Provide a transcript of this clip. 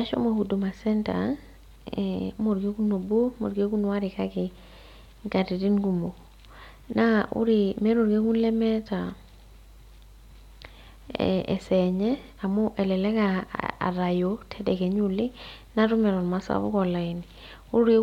ashomo huduma center meokekun obo meokekun aare kake inkatitin kumok. Naa ore meeta olkekun lemeeta esaa enye amu elelek aa atayo tedekenya oleng' natum eton mesapuk olaini, ore